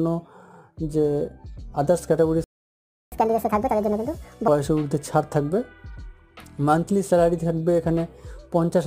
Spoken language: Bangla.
যে আদার্স ক্যাটাগরিজ ক্যান্ডিডেটসে থাকবে তাদের জন্য কিন্তু বয়সের ঊর্ধ্বে ছাড় থাকবে মান্থলি স্যালারি থাকবে এখানে পঞ্চাশ